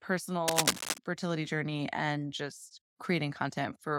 personal fertility journey and just creating content for